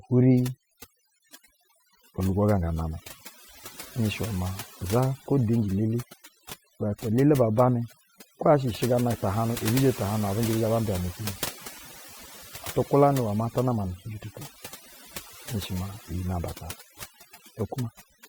uhwuri olugo ga ngaa namɛ. Nhenshi iwɛ maa i za kwo udenji we-elele, aka-elele baa bamɛ, kwo yaa shɛ gana tahaŋnu, ehi zhe tahaŋnu abɛ njɛ bi zhɛ ba mbɛyamɛ ekwunyi. Itu kwulana iwɛ maa ta nama na cɛnjɛ tutu. Nhenshi maa iyi namba ta, okwu ma.